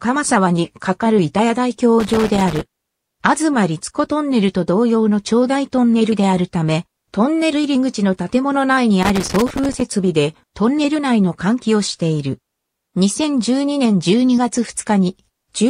鎌沢に架かる板屋大橋上である。東立子トンネルと同様の長大トンネルであるため、トンネル入り口の建物内にある送風設備でトンネル内の換気をしている。2012年12月2日に、中